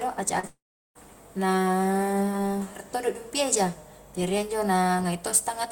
do, aca-acara na rie todo dumpi eja, jari iya injo na ngai to sitanga